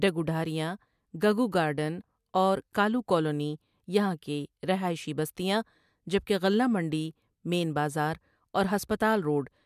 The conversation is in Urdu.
ڈگوڈھاریاں، گگو گارڈن اور کالو کالونی یہاں کی رہائشی بستیاں جبکہ غلہ منڈی، مین بازار اور ہسپتال روڈ